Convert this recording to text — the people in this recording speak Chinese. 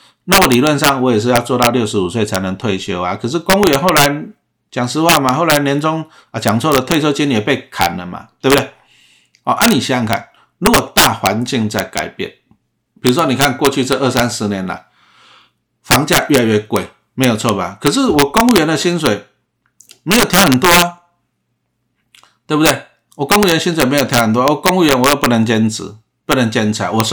那我理论上我也是要做到六十五岁才能退休啊，可是公务员后来。讲实话嘛，后来年终啊讲错了，退休金也被砍了嘛，对不对？哦啊，你想想看，如果大环境在改变，比如说你看过去这二三十年来，房价越来越贵，没有错吧？可是我公务员的薪水没有调很多啊，对不对？我公务员薪水没有调很多，我公务员我又不能兼职，不能兼差，我收